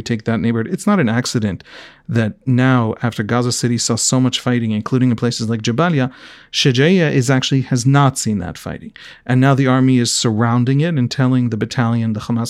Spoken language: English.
take that neighborhood? It's not an accident that now, after Gaza City saw so much fighting, including in places like Jabalia, Shejaya is actually has not seen that fighting, and now the army is surrounding it and telling the battalion, the Hamas